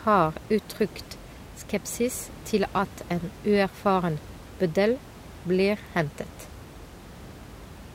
har uttrykt skepsis til at en uerfaren bøddel blir hentet.